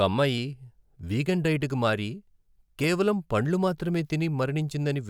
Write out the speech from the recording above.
అమ్మాయి vegan diet కి మారి, కేవలం పండ్లు మాత్రమే తిని మరణించిందని